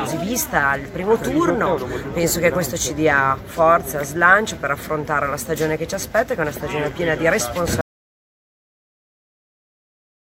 così, vista al primo turno, penso che questo ci dia forza, slancio per affrontare la stagione che ci aspetta, che è una stagione piena di responsabilità,